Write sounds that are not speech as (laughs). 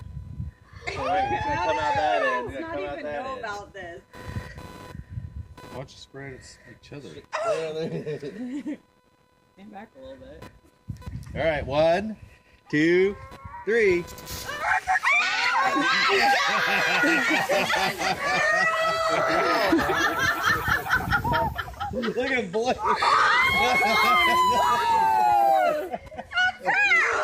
oh! right, it's going to come out that end. out that end. about this. Watch you spray each other. (laughs) Stand back a little bit. All right, one, two, three. (laughs) (laughs) (laughs) Look at Blake. there you